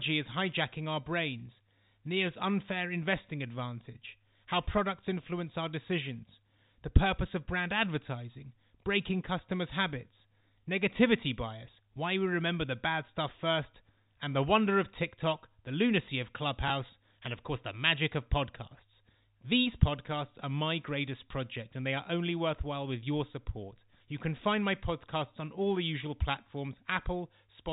is hijacking our brains, Nir's unfair investing advantage, how products influence our decisions, the purpose of brand advertising, breaking customers' habits, negativity bias, why we remember the bad stuff first, and the wonder of TikTok, the lunacy of Clubhouse, and of course the magic of podcasts. These podcasts are my greatest project and they are only worthwhile with your support. You can find my podcasts on all the usual platforms Apple,